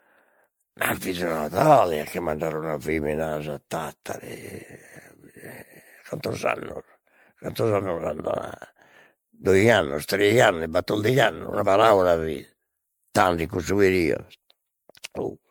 a fit una a che mandare una femina 'asi a Tattari cantos annos, cantos annos doigh'annos treigh'annos, battordigh'annos, una paraula fit tando in cussu periodo o